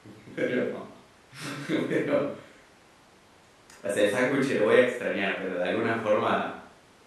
pero, pero, o sea, el sándwich lo voy a extrañar, pero de alguna forma